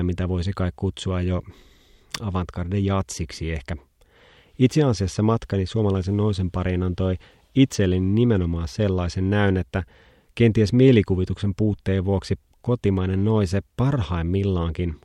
mitä voisi kai kutsua jo avantgarde jatsiksi ehkä. Itse asiassa matkani suomalaisen noisen pariin antoi itselleni nimenomaan sellaisen näyn, että Kenties mielikuvituksen puutteen vuoksi kotimainen noise parhaimmillaankin